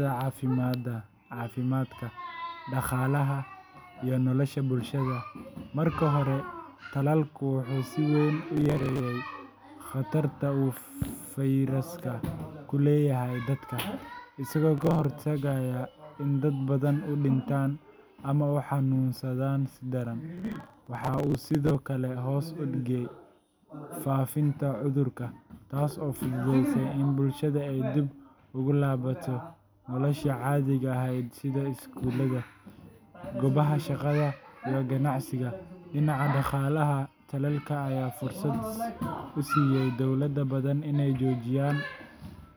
caafimaadka, dhaqaalaha, iyo nolosha bulshada. Marka hore, tallalku wuxuu si weyn u yareeyay khatarta uu fayraska ku leeyahay dadka, isagoo ka hortagaya in dad badan u dhintaan ama u xanuunsadaan si daran. Waxa uu sidoo kale hoos u dhigay faafitaanka cudurka, taas oo fududeysay in bulshada ay dib ugu laabato noloshii caadiga ahayd sida iskuulada, goobaha shaqada, iyo ganacsiga. Dhinaca dhaqaalaha, tallalka ayaa fursad u siiyay dowlado badan inay joojiyaan